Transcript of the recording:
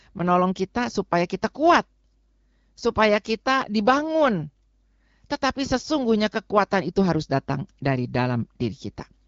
menolong kita supaya kita kuat, supaya kita dibangun. Tetapi sesungguhnya kekuatan itu harus datang dari dalam diri kita.